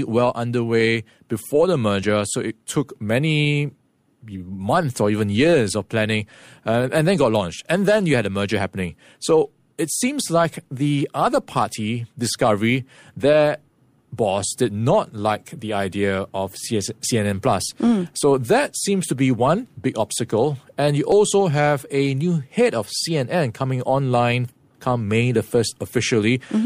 well underway before the merger. So it took many months or even years of planning, uh, and then got launched. And then you had a merger happening. So it seems like the other party, Discovery, their boss did not like the idea of CS- CNN Plus. Mm. So that seems to be one big obstacle. And you also have a new head of CNN coming online come May the 1st officially. Mm-hmm.